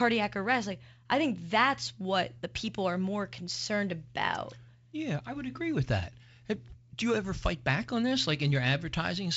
cardiac arrest. Like, I think that's what the people are more concerned about. Yeah, I would agree with that do you ever fight back on this like in your advertising